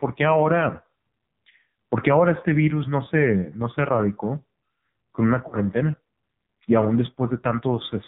por qué ahora? ¿Por ahora este virus no se, no se erradicó con una cuarentena? Y aún después de tantos